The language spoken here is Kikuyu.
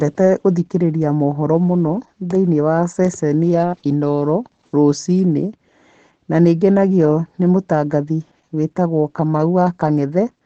nyendete gũthikĩrĩria mohoro mũno thĩiniĩ wa ceceni ya Inooro rũciinĩ, na nĩ ngenagio nĩ mũtangathi wĩtagwo Kamau wa Kang'ethe,